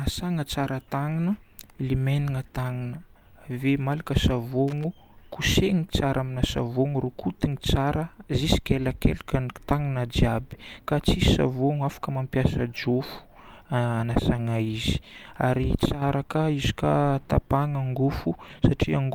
agnasana tsara tagnana. Lemenigna tagnana. Ave malaka savono, kosehina tsara amina savono, rokotigna tsara jusque elakelakan'ny tagnana jiaby. Ka tsisy savomo afaka mampiasa jofo agnasana izy. Ary tsara ka izy ka tapahagna angofo satria